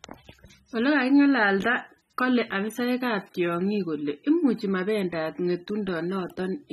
Ole kagingalga kale afisaek ap tiongoik kole imuchi mabendat ngetundo notok